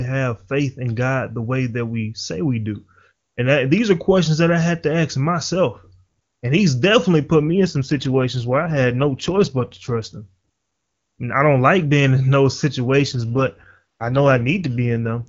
have faith in God the way that we say we do? And that, these are questions that I had to ask myself. And He's definitely put me in some situations where I had no choice but to trust Him. I don't like being in those situations, but I know I need to be in them